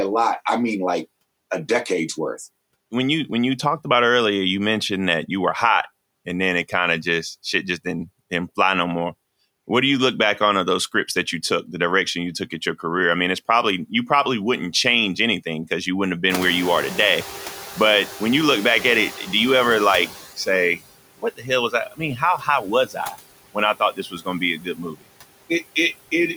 a lot, I mean like a decade's worth. When you when you talked about earlier, you mentioned that you were hot, and then it kind of just shit just didn't didn't fly no more. What do you look back on of those scripts that you took, the direction you took at your career? I mean, it's probably you probably wouldn't change anything because you wouldn't have been where you are today. But when you look back at it, do you ever like say, "What the hell was I?" I mean, how high was I when I thought this was going to be a good movie? It it it